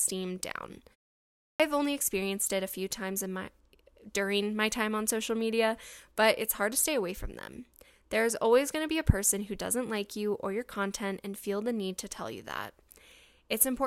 esteem down. I've only experienced it a few times in my during my time on social media, but it's hard to stay away from them. There is always going to be a person who doesn't like you or your content and feel the need to tell you that. It's important